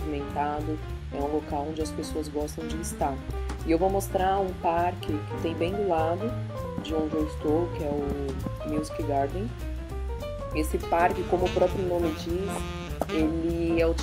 movimentado, é um local onde as pessoas gostam de estar. E eu vou mostrar um parque que tem bem do lado de onde eu estou, que é o Music Garden. Esse parque, como o próprio nome diz, ele é